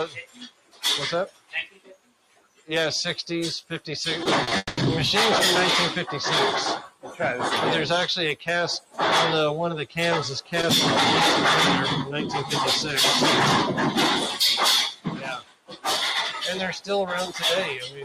what's that? Yeah, 60s, 56. Machines from 1956. There's actually a cast on the, one of the cams is cast from 1956. Yeah. And they're still around today. I mean,